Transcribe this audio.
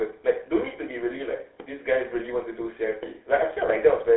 okay don't need to be really like this guy really want to do C_I_P like I feel like that was very